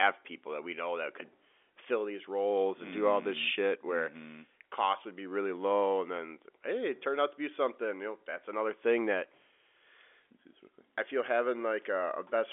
have people that we know that could fill these roles and mm-hmm. do all this mm-hmm. shit where. Mm-hmm. Cost would be really low, and then hey, it turned out to be something. You know, that's another thing that see this real quick. I feel having like a, a best